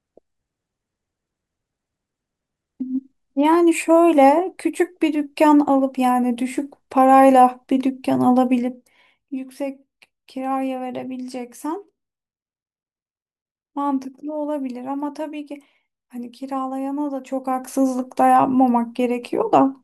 Yani şöyle küçük bir dükkan alıp yani düşük parayla bir dükkan alabilip yüksek kiraya verebileceksen mantıklı olabilir. Ama tabii ki hani kiralayana da çok haksızlık da yapmamak gerekiyor da